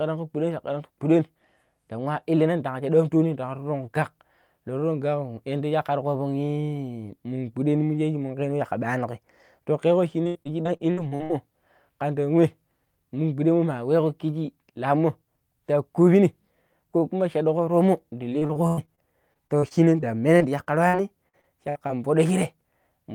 pulenshakalanga pulen ndan nwa illina shaɗɗu anɗooni tang turun gak yanda shokar koovon man gɓuɗei mije shi munke ni we cakka ɓana kui keko shiɗam irin momma kandon we nong mun gɓuɗe muma ɓaano kuiji la mo ta kubini kokuma shedu ro̱mo ndi Lii ti kuni shine ndan meno kokko cakkar Fuɗon shirai mu